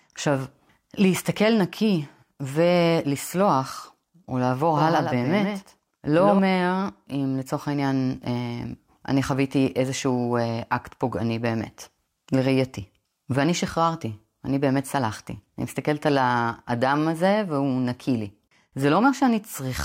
עכשיו, להסתכל נקי ולסלוח, או לעבור הלאה באמת, לא אומר אם לצורך העניין אה, אני חוויתי איזשהו אה, אקט פוגעני באמת, לראייתי. ואני שחררתי, אני באמת סלחתי. אני מסתכלת על האדם הזה והוא נקי לי. זה לא אומר שאני צריכה